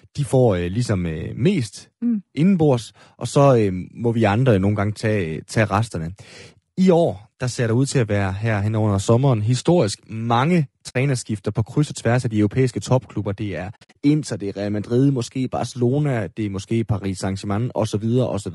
de får øh, ligesom øh, mest mm. indenbords, og så øh, må vi andre nogle gange tage, tage resterne. I år, der ser der ud til at være her hen under sommeren historisk mange trænerskifter på kryds og tværs af de europæiske topklubber. Det er Inter, det er Real Madrid, måske Barcelona, det er måske Paris Saint-Germain osv. osv.